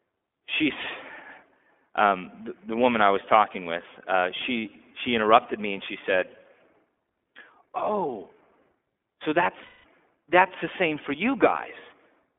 she's um, the, the, woman I was talking with, uh, she, she interrupted me and she said, Oh, so that's, that's the same for you guys.